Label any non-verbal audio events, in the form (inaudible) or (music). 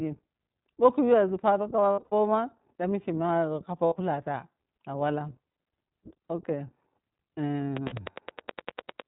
bha kayi weȝun paro ka poma ɗan mike mawego kapo kulata a walan ok, (hesitation)